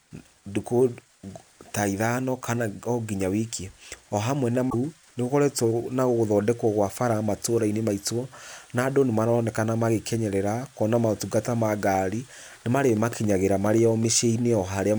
ndũkũ ota ithano ona nginya wiki, o hamwe na mau nĩgũkoretwo na gũthondekwo kwa mabara matũra-inĩ maitũ na andũ nĩ maronekana magĩkenerera kuona motungata ma ngari nĩ marĩ makinyagĩra marĩ o mĩciĩ-inĩ o haria